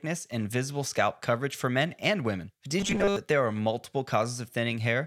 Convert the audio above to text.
and visible scalp coverage for men and women. Did you know that there are multiple causes of thinning hair?